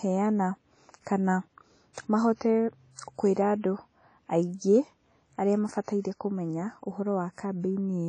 kana mahote kwĩra andũ aingĩ arĩa mabataire kũmenya ũhoro wa kambĩini